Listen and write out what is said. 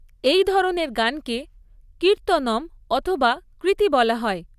এই ধরনের গানকে কীর্ত্তনম অথবা কৃতি বলা হয়।